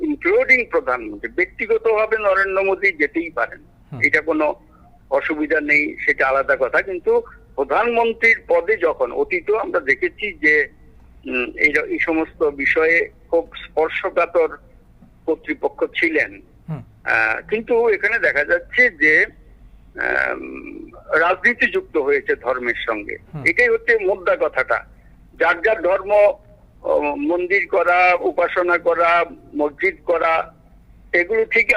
including প্রধানমন্ত্রী ব্যক্তিগতভাবে নরেন্দ্র মোদী যেতেই পারেন এটা কোনো অসুবিধা নেই সেটা আলাদা কথা কিন্তু প্রধানমন্ত্রীর পদে যখন অতীত আমরা দেখেছি যে এই সমস্ত বিষয়ে খুব স্পর্শকাতর কর্তৃপক্ষ ছিলেন কিন্তু এখানে দেখা যাচ্ছে যে রাজনীতি যুক্ত হয়েছে ধর্মের সঙ্গে এটাই হচ্ছে মুদ্রা কথাটা যার যার ধর্ম মন্দির করা উপাসনা করা মসজিদ করা এগুলো ঠিক